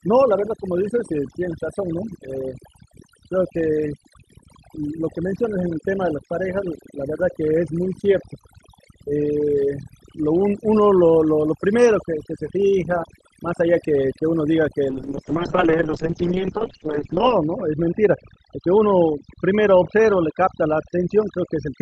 No, la verdad, como dices, eh, tienes razón, ¿no? Eh, creo que lo que mencionas en el tema de las parejas, la verdad que es muy cierto. eh, lo un- uno lo, lo- lo primero que, que se fija, más allá que, que uno diga que lo que más vale es los sentimientos, pues no, no, es mentira. Lo que uno primero observa, le capta la atención, creo que es el